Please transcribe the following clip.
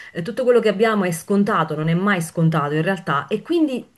eh, tutto quello che abbiamo è scontato, non è mai scontato in realtà, e quindi